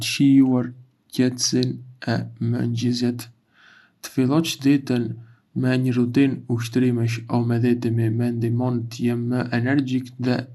të shijuar qetësinë e mëngjesit. Të fillosh ditën me një rutinë ushtrimesh o meditimi më ndihmon të jem më energjik dhe